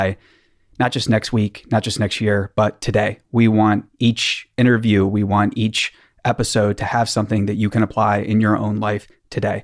not just next week, not just next year, but today. We want each interview, we want each episode to have something that you can apply in your own life today.